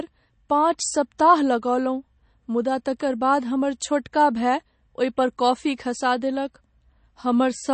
पाँच सप्ताह लगौलहुँ मुदा तकर बाद हमर छोटका भाय ओहि पर कॉफी खसा देलक। हमर सब